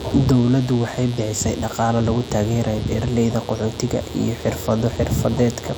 Dawladdu waxay bixisay dhaqaale lagu taageerayo beeralayda qaxootiga iyo xirfado xirfadeedka